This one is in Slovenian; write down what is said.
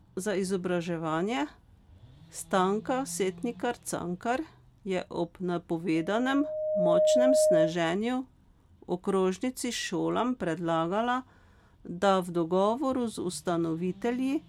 za izobraževanje Stanka Setnikar Cankar je ob napovedanem močnem sneženju v okrožnici šolam predlagala, da v dogovoru z ustanovitelji